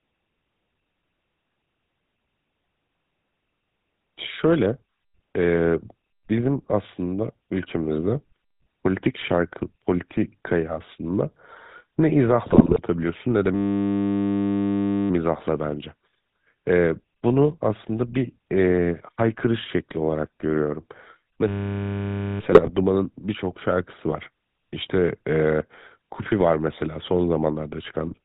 Şöyle e, bizim aslında ülkemizde politik şarkı politikayı aslında ne izahla anlatabiliyorsun ne de mizahla bence. Ee, bunu aslında bir e, haykırış şekli olarak görüyorum. Mesela Duman'ın birçok şarkısı var. İşte e, Kupi var mesela son zamanlarda çıkan.